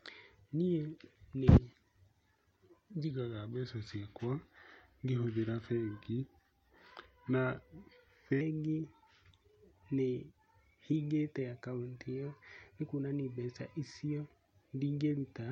Niĩ nĩ njigaga mbeca ciakwa ngĩhuthĩra bengi na bengi nĩhingĩte akaunti ĩyo nĩ kuonania mbeca icio ndingĩruta